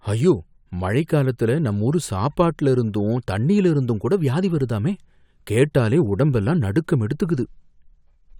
ஐயோ! மழைக்காலத்துல நம்மூரு சாப்பாட்டுல இருந்தும் தண்ணீயில இருந்துங்கூட வியாதி வருதாமே! கேட்டாலே உடம்பெல்லாம் நடுக்கம் எடுத்துக்குது!